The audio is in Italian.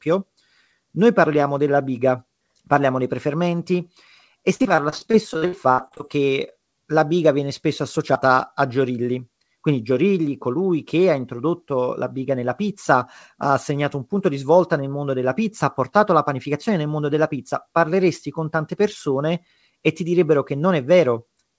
noi parliamo della biga, parliamo dei prefermenti e si parla spesso del fatto che la biga viene spesso associata a Giorilli. Quindi Giorilli, colui che ha introdotto la biga nella pizza, ha segnato un punto di svolta nel mondo della pizza, ha portato la panificazione nel mondo della pizza. Parleresti con tante persone e ti direbbero che non è vero,